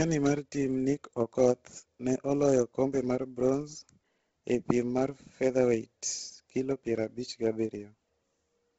mar tim Nick Okoth ne oloyo okombe mar bronze e piem mar featherweight (kilo piero abich gi abiriyo).